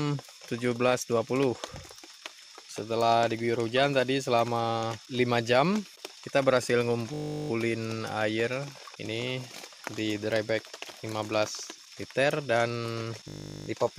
17.20 setelah diguyur hujan tadi selama 5 jam kita berhasil ngumpulin air ini di dry bag 15 liter dan